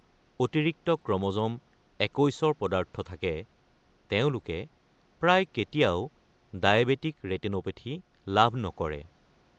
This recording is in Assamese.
অতিৰিক্ত ক্ৰম’জম ২১-ৰ পদাৰ্থ থাকে, তেওঁলোকে প্ৰায় কেতিয়াও ডায়েবেটিক ৰেটিনোপেথী লাভ নকৰে।